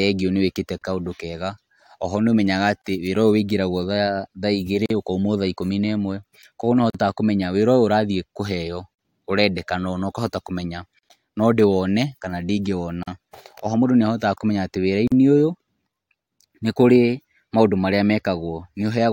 thengio ni wĩkĩte kaũndũ kega. Oho nĩũmenyaga atĩ wĩra ũyũ ũingĩragwo thaa igĩrĩ ũkaumwo thaa ikũmi na ĩmwe. Kogwo nĩũhotaga kũmenya wĩra ũyũ ũrathiĩ kũheo ũrendekana ũũ, na ũkahota kũmenya no ndĩwone kana ndingĩwona. Oho mũndũ nĩahotaga kũmenya atĩ wĩra-inĩ ũyũ nĩkũrĩ maũndũ marĩa mekagwo; nĩuheagwo